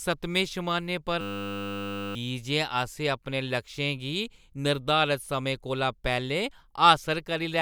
सतमें शमानै पर की जे असें अपने लक्षें गी निर्धारत समें कोला पैह्‌लें हासल करी